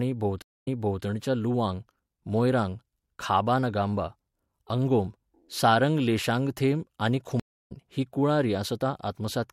भोंवतणच्या लुवांग, मोयरांग, खाबा नगांबा, अंगोम, सारंग लेशांगथेम आनी खुमान हीं कुळां रियासतां आत्मसात